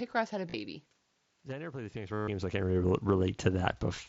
Picross had a baby. I never played the Phoenix games, so I can't really relate to that. But from